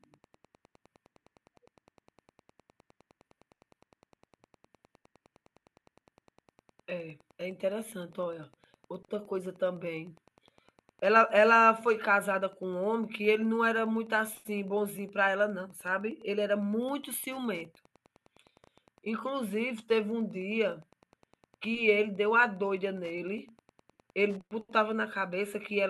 É interessante, olha, outra coisa também, ela ela foi casada com um homem que ele não era muito, assim, bonzinho para ela não, sabe, ele era muito ciumento. Inclusive teve um dia que ele deu a doida nele ele botava na cabeça que ela